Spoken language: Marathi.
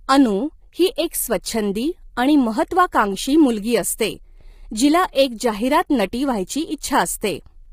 अनु ही एक स्वछंदी आणि महत्वाकांक्षी मुलगी असते जिला एक जाहिरात नटी व्हायची इच्छा असते.